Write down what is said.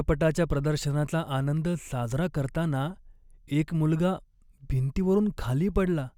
चित्रपटाच्या प्रदर्शनाचा आनंद साजरा करताना एक मुलगा भिंतीवरून खाली पडला.